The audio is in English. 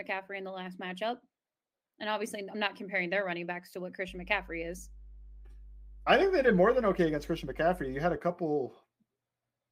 McCaffrey in the last matchup? And obviously, I'm not comparing their running backs to what Christian McCaffrey is. I think they did more than okay against Christian McCaffrey. You had a couple,